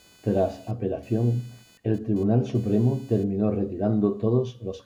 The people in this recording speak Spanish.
Tras apelación, el Tribunal Supremo terminó retirando todos los